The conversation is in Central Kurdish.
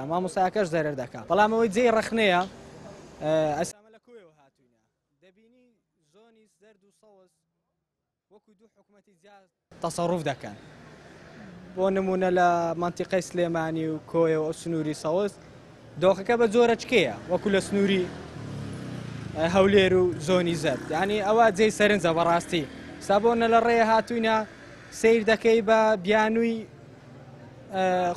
مامۆساکەش زەرەر دەکات بەڵام ئەوەی جێی ڕخنەیە ئەسامە لە کۆیەوە هاتوینە دەبینی زۆنی زەرد و سەوەس وەکو دوو حکوومەتی زیاد تەسەڕوف دەکەن بۆ نمونە لە منتیقی سلێمانی و کۆیەوە سنووری سەوەست دۆخەکە بە زۆرە چکەیە وەکو لە سنووری هەولێر و زۆنی زەرد ینی ئەوە جێی سەرنجە بەڕاستی سابۆنە لە ڕێ هاتوینە سیر دەکەی بە بیانووی